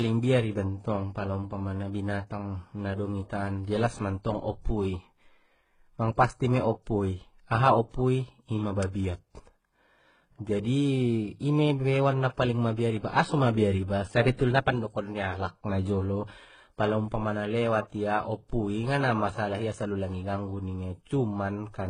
paling biar i ntong pala umpama na binatang na dong di itaan jelas mantong oppoui, mang pasti mei oppoui aha oppui ima babiat, jadi imei hewan na paling mabiar iba aso mabiar iba sebetulna pandokon ni alak na jolo pala umpama lewat ia oppui ngana masalah i asal ulang di ganggu ningia cumakan